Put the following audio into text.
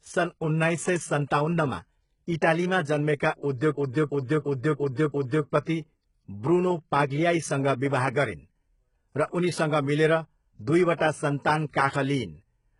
सन् उन्नाइस सय सन्ताउन्नमा इटालीमा जन्मेका उद्योगपति ब्रुनो पाग्लियाईसँग विवाह गरिन् र उनीसँग मिलेर दुईवटा सन्तान काख लिइन्